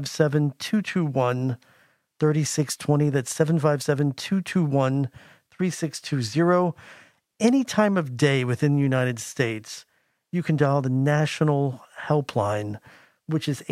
221 3620. That's 757 221 3620. Any time of day within the United States, you can dial the National Helpline which is